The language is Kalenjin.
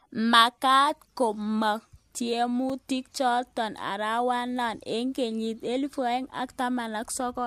Makat komong tiemutik jotok arawana eng ekenyit elibu aeng ak taman ak sokol.